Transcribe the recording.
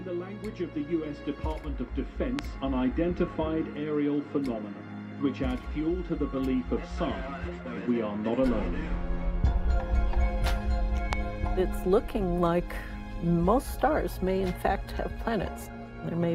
the language of the US Department of Defense, unidentified aerial phenomena, which add fuel to the belief of some that we are not alone. It's looking like most stars may in fact have planets. There may